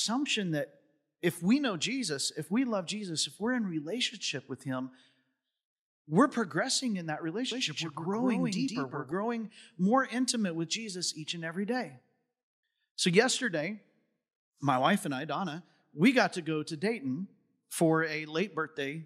assumption that if we know Jesus, if we love Jesus, if we're in relationship with Him, we're progressing in that relationship. We're growing deeper. We're growing more intimate with Jesus each and every day. So, yesterday, my wife and I, Donna, we got to go to Dayton for a late birthday